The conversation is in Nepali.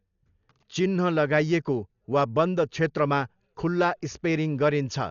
चिह्न लगाइएको वा बन्द क्षेत्रमा खुल्ला स्पेरिङ गरिन्छ।